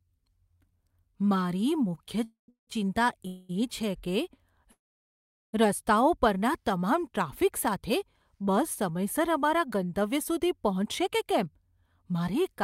મારી મુખ્ય ચિંતા એ છે કે રસ્તાઓ પરના તમામ ટ્રાફિક સાથે બસ સમયસર અમારા ગંતવ્ય સુધી પહોંચશે કે કેમ. મારે એક